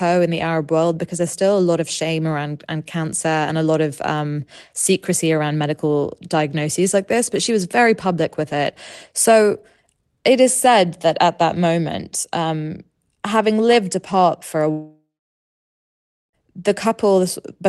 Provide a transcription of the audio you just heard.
toe in the Arab world because there's still a lot of shame around and cancer and a lot of um, secrecy around medical diagnoses like this, but she was very public with it. So it is said that at that moment, um, having lived apart for a the couple,